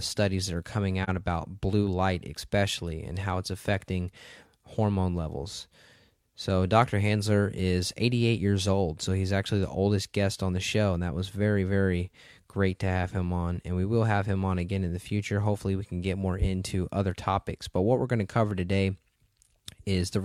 studies that are coming out about blue light, especially, and how it's affecting hormone levels. So Dr. Hansler is 88 years old, so he's actually the oldest guest on the show, and that was very, very great to have him on. And we will have him on again in the future. Hopefully, we can get more into other topics. But what we're going to cover today is the